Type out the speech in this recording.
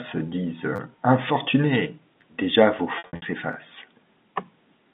Disent: — Infortunés! déjà vos fronts s’effacent.